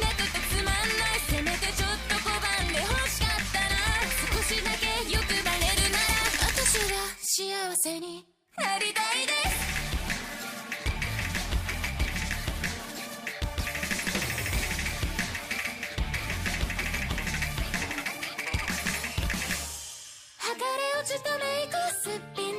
になりたいですれ落ちたメイクすっぴん